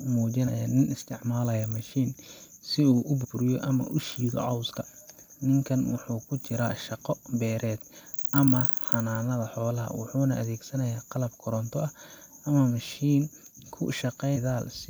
muujinayaa nin isticmaalaya mashiin si uu u burburiyo ama u shiido cawska. Ninkan wuxuu ku jiraa shaqo beereed ama xanaanada xoolaha, wuxuuna adeegsanayaa qalab koronto ama mishiin ku shaqeeya shidaal si